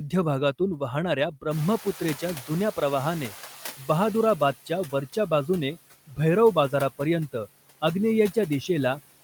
मध्यभागातून वाहणाऱ्या ब्रह्मपुत्रेच्या जुन्या प्रवाहाने बहादुराबादच्या वरच्या बाजूने भैरव बाजारापर्यंत आग्नेयेच्या दिशेला